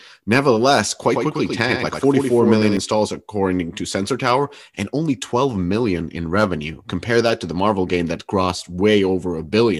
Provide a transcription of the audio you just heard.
Nevertheless, quite quickly tanked, like 44 million installs according to Sensor Tower, and only 12 million in revenue. Compare that to the Marvel game that crossed way over a billion.